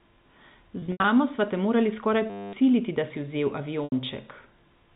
Z mamo sva te morali skoraj prisiliti, da si vzel avionček.